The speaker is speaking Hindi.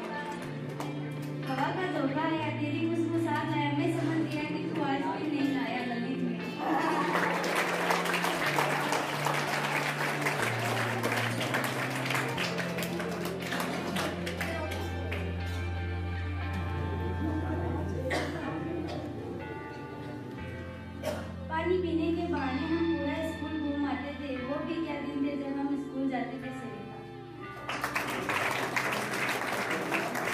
happy belief.